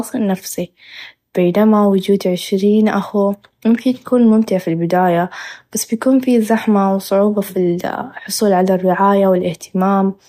لنفسي بينما وچون عشرين أخو ممكن يكون ممتع في البدايه بس بيكون في زحمه و صعوبه في الحصول على الرعايه و الإهتمام